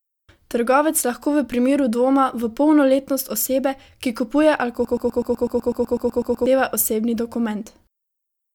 Trgovec lahko v primeru dvoma v polnoletnost osebe, ki kupuje alkoholne zahteva osebni dokument.